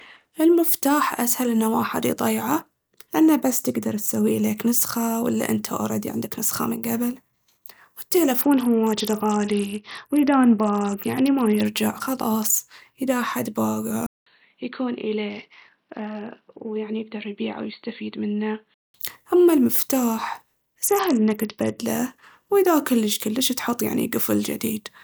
المفتاح أسهل إن واحد يضيعه، لأن بس تقدر تسوي ليك نسخة ولا أنت أولردي عندك نسخة من قبل. والتيلفون هو واجد غالي، وإذا انباق يعني ما يرجع خلاص. إذا أحد باقه يكون إليه ويعني يقدر يبيعه ويستفيد منه. أما المفتاح، فسهل إنك تبدله وإذا كلش كلش تحط يعني قفل جديد.